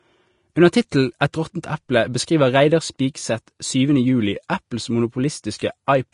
Under tittelen "Et råttent eple" beskriver Reidar Spigseth 7. juli Apples monopolistiske